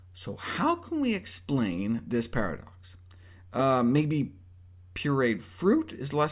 So how can we explain this paradox? Uh, maybe pureed fruit is less